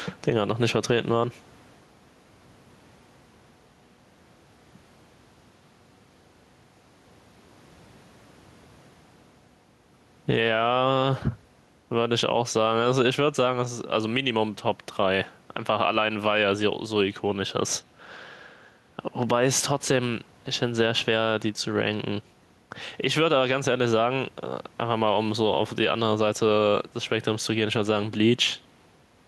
Dinger noch nicht vertreten waren. Ja, würde ich auch sagen. Also ich würde sagen, es ist also Minimum Top 3. Einfach allein, weil er so, so ikonisch ist. Wobei es trotzdem, ich finde, sehr schwer, die zu ranken. Ich würde aber ganz ehrlich sagen, äh, einfach mal um so auf die andere Seite des Spektrums zu gehen, ich würde sagen, Bleach